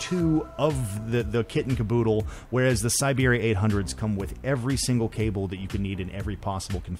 two of the, the kit and caboodle, whereas the Siberia 800s come with every single cable that you can need in every possible